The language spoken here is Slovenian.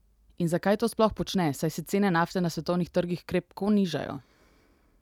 In zakaj to sploh počne, saj se cene nafte na svetovnih trgih krepko nižajo?